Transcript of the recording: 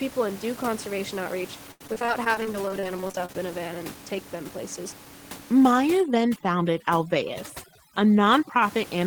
people and do conservation outreach without having to load animals up in a van and take them places. Maya then founded Alveus, a nonprofit